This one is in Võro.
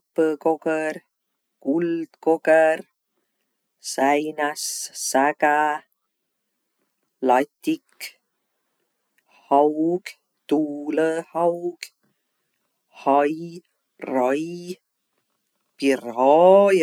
hõpõkogõr, kuldkogõr, säinäs, sägä, latik, haug, tuulõhaug, hai, rai, piraaja,